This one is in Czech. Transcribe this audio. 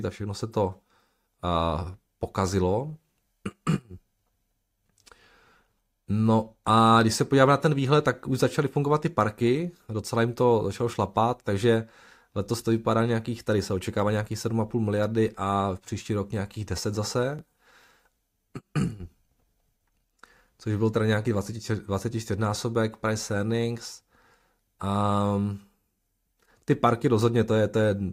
a všechno se to uh, pokazilo. No a když se podíváme na ten výhled, tak už začaly fungovat ty parky, docela jim to začalo šlapat, takže letos to vypadá nějakých, tady se očekává nějakých 7,5 miliardy a příští rok nějakých 10 zase. Což byl teda nějaký 24, 24 násobek price earnings. Um, ty parky rozhodně, to je, to je,